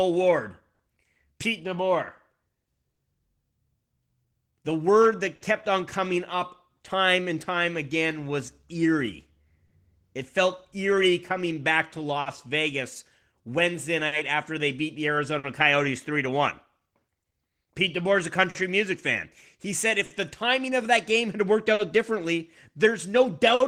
Ward, Pete DeBoer, the word that kept on coming up time and time again was eerie. It felt eerie coming back to Las Vegas Wednesday night after they beat the Arizona Coyotes 3 to 1. Pete DeBoer is a country music fan. He said if the timing of that game had worked out differently, there's no doubt